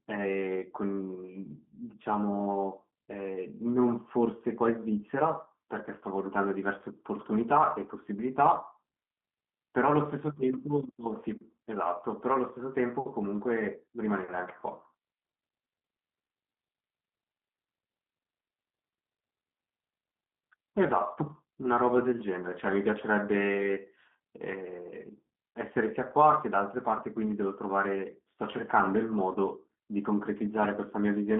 eh, con, diciamo, eh, non forse qua in Svizzera, perché sto valutando diverse opportunità e possibilità però allo stesso tempo, sì, esatto, però allo stesso tempo comunque rimanere anche qua. Esatto, una roba del genere, cioè mi piacerebbe eh, essere sia qua che da altre parti, quindi devo trovare, sto cercando il modo di concretizzare questa mia visione